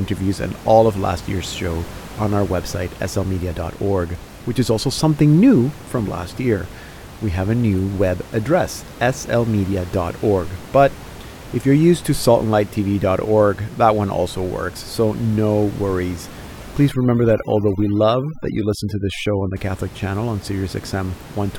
interviews and all of last year's show on our website, slmedia.org, which is also something new from last year. We have a new web address, slmedia.org. But if you're used to saltandlighttv.org, that one also works, so no worries. Please remember that although we love that you listen to this show on the Catholic channel on Sirius XM